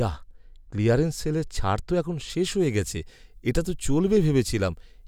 যাহ্! Clearance সেলের ছাড় তো এখন শেষ হয়ে গেছে। এটা তো চলবে ভেবেছিলাম,